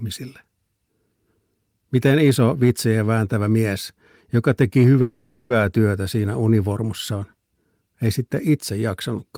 ihmisille. Miten iso vitsejä vääntävä mies, joka teki hyvää työtä siinä univormussaan, ei sitten itse jaksanutkaan